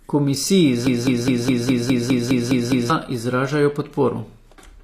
Komisiji izražajo podporo.